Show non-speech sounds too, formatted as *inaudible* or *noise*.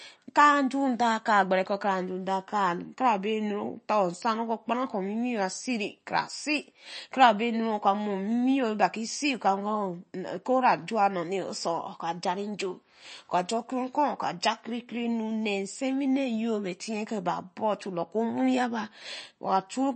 aka ju dor akaa gbere kɔ̃ akaa ju doaka kra be nu tor nsa reke gbere kɔ̃ akaa ju doaka kra-be nu tor nsa reke gbara kɔ̃ owiwi-yor asiri kra si krabenu oka mo owiwi reba ke si ka *unintelligible* nee ɛkooh chua noni osoi oka ga rejo oka cha oke-oku oja kerekerenu nee sewini yor be tii kɔ̃ naa bor chuala oku mo yaba-ɛh wa chu